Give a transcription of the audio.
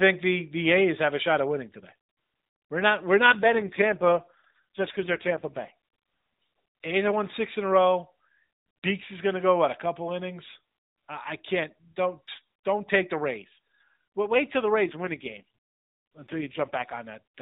think the the A's have a shot at winning today. We're not we're not betting Tampa just because they're Tampa Bay. A's have won six in a row. Beeks is going to go what a couple innings. I, I can't. Don't don't take the Rays. Well, wait till the Rays win a game until you jump back on that